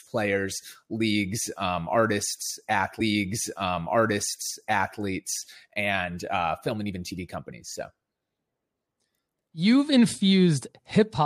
players, leagues, um, artists, athletes, and uh, film and even TV companies. So you've infused hip